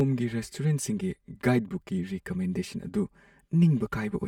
ꯔꯣꯝꯒꯤ ꯔꯦꯁꯇꯨꯔꯦꯟꯠꯁꯤꯡꯒꯤ ꯒꯥꯏꯗꯕꯨꯛꯀꯤ ꯔꯤꯀꯃꯦꯟꯗꯦꯁꯟ ꯑꯗꯨ ꯅꯤꯡꯕ ꯀꯥꯏꯕ